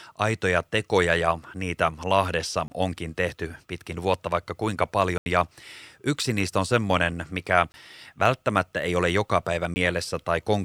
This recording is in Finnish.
aitoja tekoja ja niitä Lahdessa onkin tehty pitkin vuotta vaikka kuinka paljon ja Yksi niistä on semmoinen, mikä välttämättä ei ole joka päivä mielessä tai